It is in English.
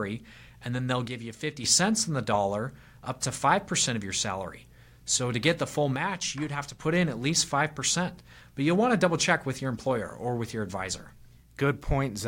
and then they'll give you 50 cents on the dollar up to 5% of your salary. So to get the full match, you'd have to put in at least 5%. But you'll want to double check with your employer or with your advisor. Good point,